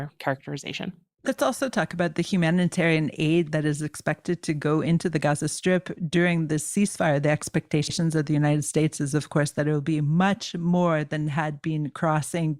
characterization. Let's also talk about the humanitarian aid that is expected to go into the Gaza Strip during the ceasefire. The expectations of the United States is, of course, that it will be much more than had been crossing